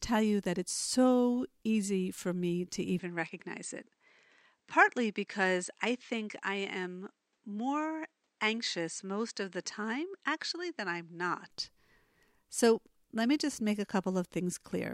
tell you that it's so easy for me to even recognize it. Partly because I think I am more anxious most of the time, actually, than I'm not. So let me just make a couple of things clear.